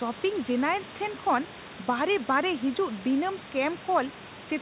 shopping giant ᱴᱷᱮᱱ ᱠᱷᱚᱱ ᱵᱟᱨᱮᱼᱵᱟᱨᱮ ᱦᱤᱡᱩᱜ ᱫᱤᱱᱟᱹᱢ ᱥᱯᱮᱢ ᱠᱚᱞ